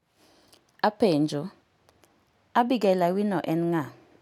Apenjo, Abigail Awino en ng'a?